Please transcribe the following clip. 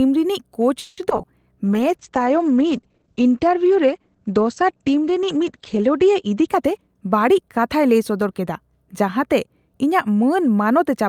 team ᱨᱤᱱᱤᱡ coach ᱫᱚ match ᱛᱟᱭᱚᱢ ᱢᱤᱫ ᱤᱱᱴᱟᱨᱵᱷᱤᱭᱩ ᱨᱮ ᱫᱚᱥᱟᱨ ᱴᱤᱢ ᱨᱮᱱᱤᱡ ᱢᱤᱫ ᱠᱷᱮᱞᱳᱰᱤᱭᱟᱹ ᱤᱫᱤ ᱠᱟᱛᱮ ᱵᱟᱹᱲᱤᱡ ᱠᱟᱛᱷᱟᱭ ᱞᱟᱹᱭ ᱥᱚᱫᱚᱨ ᱠᱮᱫᱟ ᱡᱟᱦᱟᱸ ᱛᱮ ᱤᱧᱟᱹᱜ ᱢᱟᱹᱱ ᱢᱟᱱᱚᱛ ᱮ